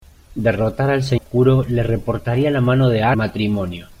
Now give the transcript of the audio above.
Derrotar al señor oscuro le reportaría la mano de matrimonio.